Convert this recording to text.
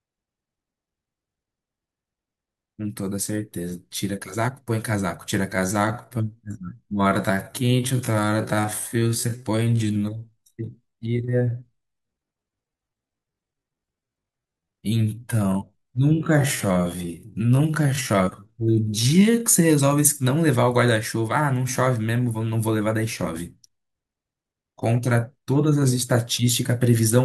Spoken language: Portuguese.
com toda certeza. Tira casaco, põe casaco. Tira casaco, põe casaco. Uma hora tá quente, outra hora tá frio, você põe de novo, você tira. Então, nunca chove, nunca chove. O dia que você resolve não levar o guarda-chuva, ah, não chove mesmo, vou- não vou levar, daí chove. Contra todas as estatísticas, a previsão